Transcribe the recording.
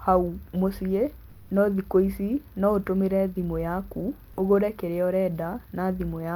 hau mũciĩ, no thikũ ici, no ũtũmĩre thimũ yaku, ũgũre kĩrĩa ũrenda, na thimũ